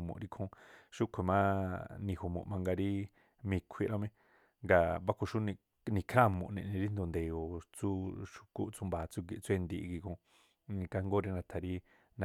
rí ikhúún, xú́ꞌkhui̱ ma̱a̱ꞌ niju̱mu̱ mangaa ríí mi̱khui̱ rá mí, ngaa̱ mbáku xú nikhrámu̱ꞌ ne̱nii̱ ríndo̱o nde̱yo̱o̱ tsúú xu̱kúꞌ tsú mbaa̱ tsúgi̱ꞌ tsú e̱ndi̱iꞌ. Ikhaa jngóó na̱tha̱ rí